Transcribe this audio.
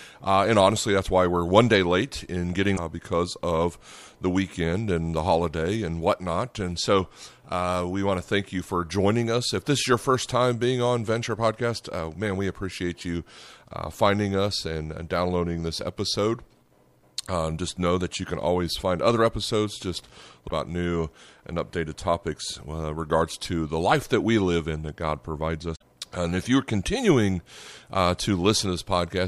Uh, and honestly, that's why we're one day late in getting uh, because of the weekend and the holiday and whatnot. And so uh, we want to thank you for joining us. If this is your first time being on Venture Podcast, man, we appreciate you finding us and, and downloading this episode. Uh, just know that you can always find other episodes. Just about new and updated topics uh, regards to the life that we live in that God provides us. And if you're continuing uh, to listen to this podcast